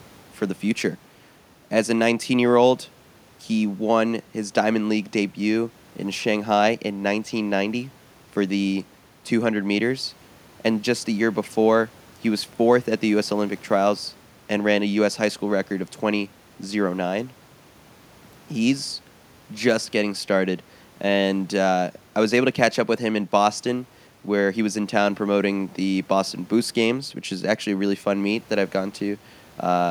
for the future. As a 19 year old, he won his Diamond League debut in Shanghai in 1990 for the 200 meters. And just the year before, he was fourth at the U.S. Olympic trials and ran a U.S. high school record of 20.09. He's just getting started and uh, I was able to catch up with him in Boston, where he was in town promoting the Boston Boost Games, which is actually a really fun meet that I've gone to uh,